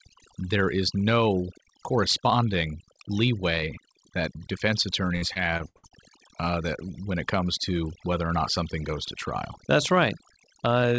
there is no corresponding leeway that defense attorneys have uh, that when it comes to whether or not something goes to trial. That's right. Uh,